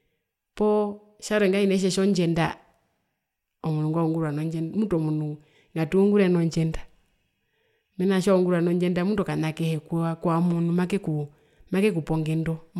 poo tjarwe ngahino etjetja ondjenda poo omundu ngwaungurwa nondjenda mutu ngatuungurwe nondjenda mena kutja tjiwaungurwa nondjenda mutu okana akehe kuwamunu makeku makepe ongendo